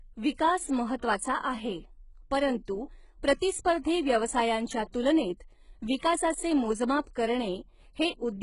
विकास महत्त्वाचा आहे, परंतु प्रतिस्पर्धी व्यवसायांच्या तुलनेत विकासाचे मोजमाप करणे हे